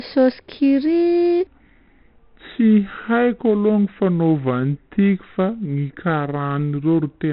saosy curry, tsy haiko aloha fanaova an'tiky fa ny karana reo ro